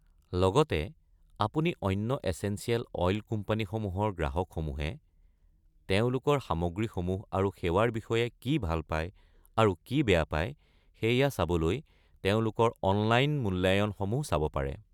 লগতে আপুনি অন্য এচেঞ্চিয়েল অইল কোম্পানীসমূহৰ গ্ৰাহকসমূহে তেওঁলোকৰ সামগ্ৰীসমূহ আৰু সেৱাৰ বিষয়ে কি ভাল পায় আৰু কি বেয়া পায় সেইয়া চাবলৈ তেওঁলোকৰ অনলাইন মূল্যায়নসমূহ চাব পাৰে।